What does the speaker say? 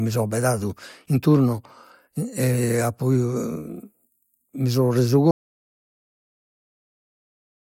mi so abbaidadu in tundu e apo mi so resu contu